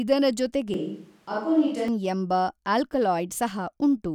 ಇದರ ಜೊತೆಗೆ ಅಕೊನಿಟನ್ ಎಂಬ ಅಲ್ಕಲಾಯ್ಡ್ ಸಹಉಂಟು.